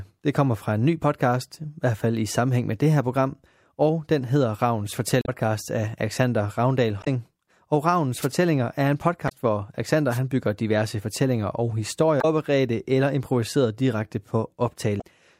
det kommer fra en ny podcast, i hvert fald i sammenhæng med det her program, og den hedder Ravns Fortællinger. podcast af Alexander Ravndal Højsting, og Ravens Fortællinger er en podcast, hvor Alexander han bygger diverse fortællinger og historier forberedte eller improviseret direkte på optagelsen.